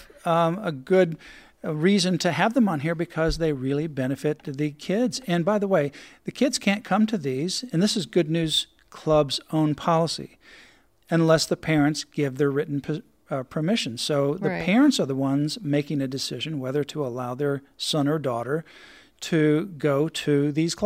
um, a good reason to have them on here because they really benefit the kids. And by the way, the kids can't come to these, and this is Good News Club's own policy, unless the parents give their written uh, permission. So the right. parents are the ones making a decision whether to allow their son or daughter to go to these